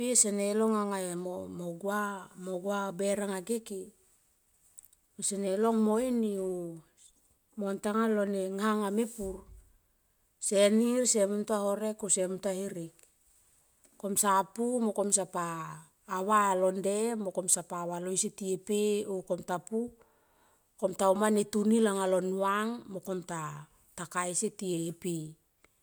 sene anga mo gua mo ber age ke kese ne long mo ini oh montanga horek oh ngna anga mepur se nir se muntua horek oh se muntua herek kom sa pua mo kom sapa a va londe mo kom sapa va lo asietie pe oh komtapu kom ta uma ne tunil anga lo nuang mo kom ta ka asie tie pe.